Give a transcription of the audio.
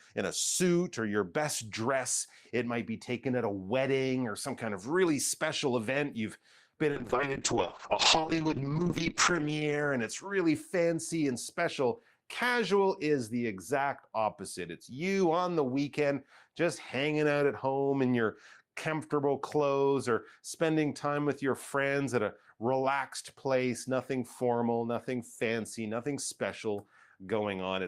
in a suit or your best dress. It might be taken at a wedding or some kind of really special event. You've been invited to a, a Hollywood movie premiere and it's really fancy and special. Casual is the exact opposite. It's you on the weekend, just hanging out at home in your comfortable clothes or spending time with your friends at a relaxed place, nothing formal, nothing fancy, nothing special going on.